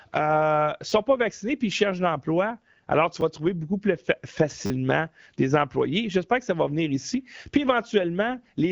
euh, sont pas vaccinés puis cherchent l'emploi. Alors, tu vas trouver beaucoup plus facilement des employés. J'espère que ça va venir ici. Puis éventuellement, les